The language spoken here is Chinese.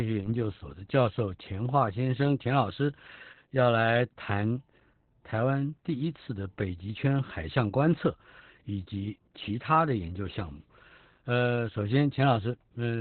学研究所的教授钱化先生，钱老师要来谈台湾第一次的北极圈海象观测以及其他的研究项目。呃，首先钱老师，嗯，